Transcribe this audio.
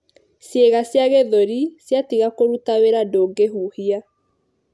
Ciĩga cia gĩthũri ciatiga kũruta wĩra ndũngĩhuhia.